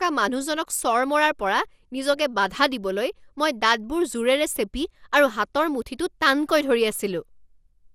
থকা মানুহজনক চৰ মৰাৰ পৰা নিজকে বাধা দিবলৈ মই দাঁতবোৰ জোৰেৰে চেপি আৰু হাতৰ মুঠিটো টানকৈ ধৰি আছিলোঁ